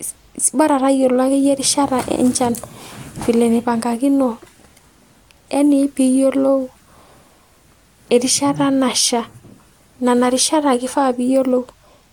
bara tayiolo akeyie erishata enchan vile nipangakino. yani piiyiolou erishata nasha. Nena rishat ake ifaa piiyiolou,